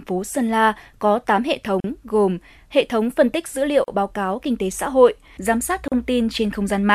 phố Sơn La có 8 hệ thống gồm hệ thống phân tích dữ liệu báo cáo kinh tế xã hội, giám sát thông tin trên không gian